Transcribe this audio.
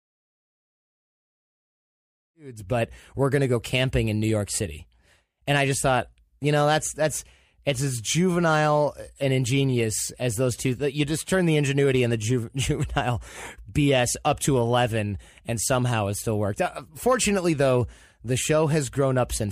live in a tent in this apartment with a, bunch of other dudes, but we're going to go camping in New York City. And I just thought, you know, that's that's it's as juvenile and ingenious as those two. You just turn the ingenuity and the ju- juvenile BS up to eleven, and somehow it still worked. Uh, fortunately, though, the show has grown up since